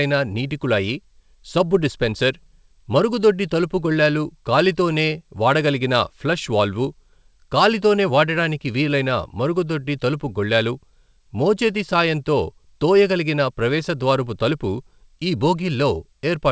నీటి కుళాయి, సబ్బు డిస్పెన్సర్, మరుగుదొడ్డి తలుపు గొళ్లాలు కాలితోనే వాడగలిగిన ఫ్లష్ వాల్వు, కాలితోనే వాడటానికి వీలైన మరుగుదొడ్డి తలుపు గొళ్లాలు, మోచేతి సాయంతో తోయగలిగిన ప్రవేశద్వారపు తలుపు ఈ బోగీల్లో ఏర్పాటు